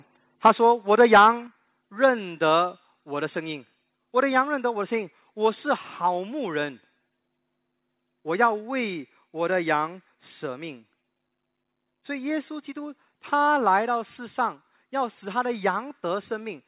他说我的羊。认得我的声音，我的羊认得我的声音，我是好牧人。我要为我的羊舍命。所以耶稣基督他来到世上，要使他的羊得生命，